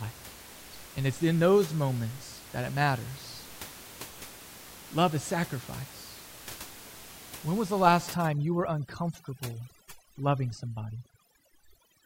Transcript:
like. And it's in those moments that it matters. Love is sacrifice. When was the last time you were uncomfortable loving somebody?